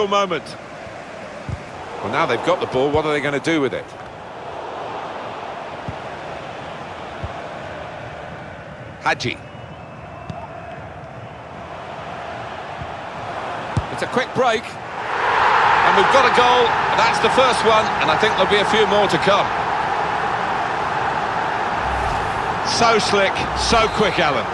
moment. Well, now they've got the ball, what are they going to do with it? Hadji. It's a quick break. And we've got a goal. That's the first one, and I think there'll be a few more to come. So slick, so quick, Alan.